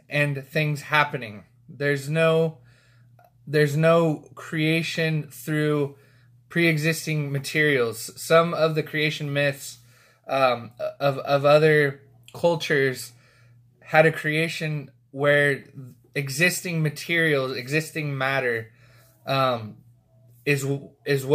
and things happening. There's no there's no creation through pre-existing materials. Some of the creation myths um, of of other cultures had a creation where existing materials, existing matter, um, is is